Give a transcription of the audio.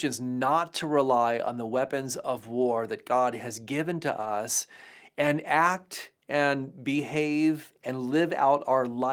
not to rely on the weapons of war that God has given to us and act and behave and live out our